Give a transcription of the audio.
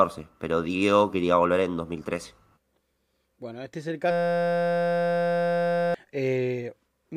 Pero Diego quería volver en 2013. Bueno, este es el caso Eh,